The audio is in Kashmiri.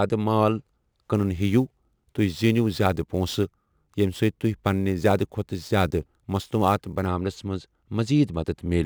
زیادٕ مال کٕنُن ہیٚیِو، تُہہِ زیٖنِو زیادٕ پونٛسہٕ، ییٚمہِ سۭتۍ تۄہہِ پَنٕنہِ زیادٕ کھۄتہٕ زیادٕ مصنوعات بناونس منٛز مٔزیٖد مَدتھ میلہِ۔